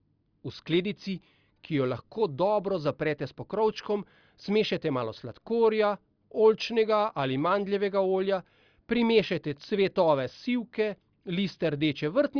V skledici, ki jo lahko dobro zaprete s pokrovom, zmešajte malo sladkorja, oljčnega ali mandljevega olja, primešajte cvetove sivke, liste rdeče